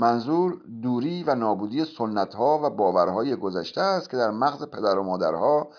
منظور دوری و نابودی سنت ها و باورهای گذشته است که در مغز پدر و مادرها